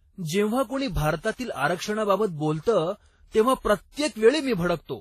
जेव्हा कोणी भारतातील आरक्षणाबाबत बोलतं तेव्हा प्रत्येक वेळी मी भडकतो.